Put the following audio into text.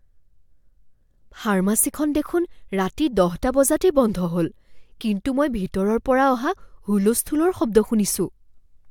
ফাৰ্মাচীখন দেখোন ৰাতি দহটা বজাতেই বন্ধ হ'ল কিন্তু মই ভিতৰৰ পৰা অহা হুলস্থূলৰ শব্দ শুনিছোঁ।